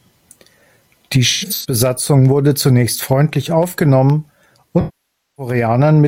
Die Schiffsbesatzung wurde zunächst freundlich aufgenommen und Koreanern